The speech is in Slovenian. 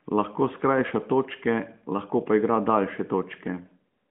Lahko skrajša točke, lahko pa igra daljše točke.